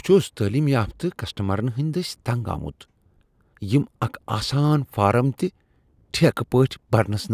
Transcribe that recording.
چُھس تعلیم یافت کسٹمرَن ہندِ دسۍ تنگ آمت یم اکھ آسان فارم تہِ ٹھیکھ پٲٹھۍ پُرنس منز